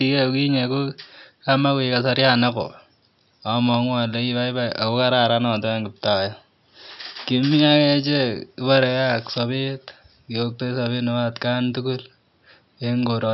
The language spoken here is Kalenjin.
yukinye kimach koik kasarian nekoi amongu ole ipaipai ako kararan notok en kiptayat kimi akechek kiborekee ak sobet kiyoktoi sobet nepo atakn tugul en